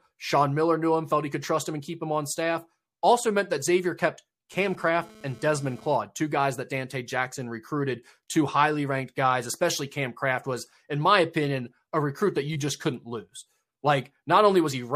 Sean Miller knew him, felt he could trust him and keep him on staff, also meant that Xavier kept Cam Craft and Desmond Claude, two guys that Dante Jackson recruited, two highly ranked guys, especially Cam Craft was, in my opinion, a recruit that you just couldn't lose. Like, not only was he